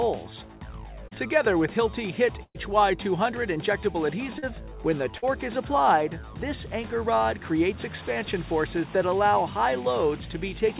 holes. Together with Hilti HIT HY200 injectable adhesive, when the torque is applied, this anchor rod creates expansion forces that allow high loads to be taken